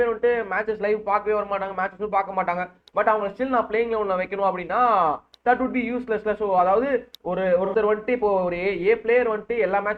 பேர் வந்துட்டு matches live பார்க்கவே வர மாட்டாங்க மேட்சஸும் பார்க்க மாட்டாங்க பட் அவங்க ஸ்டில் நான் பிளேயிங் லெவலில் வைக்கணும் அப்படின்னா தட் உட் பி யூஸ்லெஸ்ல ஸோ அதாவது ஒரு ஒருத்தர் வந்துட்டு இப்போ ஒரு ஏ பிளேயர் வந்துட்டு எல்லா